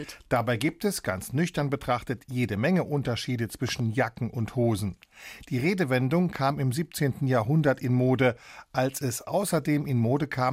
Dabei gibt es, ganz nüchtern betrachtet, jede Menge Unterschiede zwischen Jacken und Hosen. Die Redewendung kam im 17. Jahrhundert in Mode, als es außerdem in Mode kam,